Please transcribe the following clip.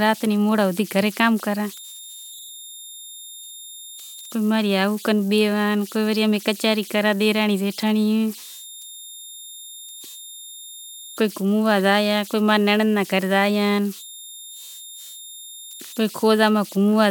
ماں ری ہائو کن کچہری کراں کوئی گھوموا زایاں تو کوئی ماں ری ننڑند نے گھر